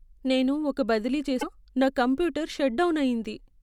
నేను ఒక బదిలీ నా కంప్యూటర్ షట్ డౌన్ అయింది.